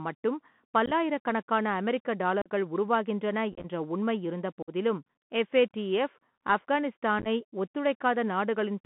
மட்டும் பல்லாயிரக்கணக்கான அமெரிக்க டாலர்கள் உருவாகின்றன என்ற உண்மை இருந்தபோதிலும், எப்ஏடிஎப் ஆப்கானிஸ்தானை ஒத்துழைக்காத நாடுகளின்